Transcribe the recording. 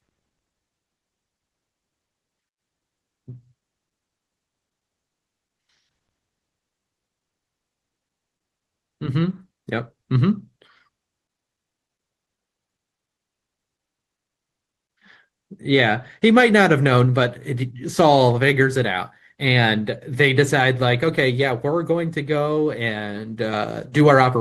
mm-hmm, yep, mm-hmm. Yeah, he might not have known, but it, Saul figures it out, and they decide like, okay, yeah, we're going to go and uh, do our